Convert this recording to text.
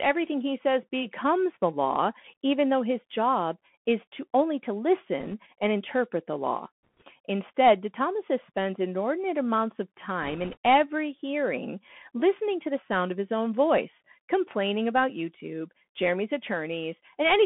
everything he says becomes the law, even though his job is to only to listen and interpret the law. Instead, DeThomasis spends inordinate amounts of time in every hearing listening to the sound of his own voice, complaining about YouTube, Jeremy's attorneys, and anything